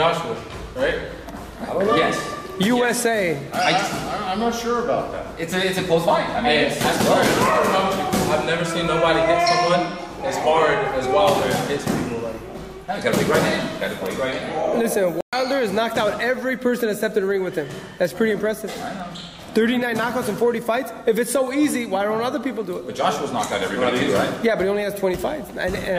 Joshua, right? I don't know. Yes. USA. I, i am not sure about that. It's a it's a close fight. I mean, hey, it's, it's hard. I've never seen nobody hit someone as hard as Wilder hits people. Like, gotta be right Gotta play right Listen, Wilder has knocked out every person that stepped in the ring with him. That's pretty impressive. 39 knockouts in 40 fights? If it's so easy, why don't other people do it? But Joshua's knocked out everybody too, right? Yeah, but he only has 20 fights. And,